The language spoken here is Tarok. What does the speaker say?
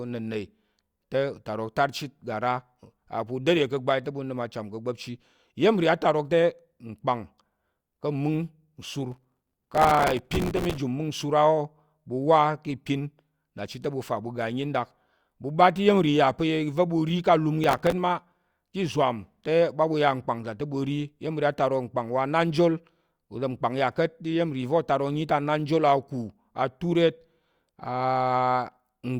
nna̱ne te utarok tar chit ga nra a yà pa̱ u dade ka̱ gbai te ɓu nəm achwan pa̱ gba̱pchi, te nkpang ká̱ mungsur, ká̱ ìpin te mi jumung nsur a wó ɓu wá ká̱ ipin nna chit te ɓu fa ɓu ga ayin ɗak, ɓu te iya̱m nri ya pa̱ u ri ka̱ alum ka̱t ma, ka̱ azwam ta te ɓa ɓu ya kpang ɓu ri, iya̱m nri atarak nkpang wa ananjuwal, u ɗom kpang ya ka̱t, iya̱m nri atarok wa anangjuwal. aku, aturet,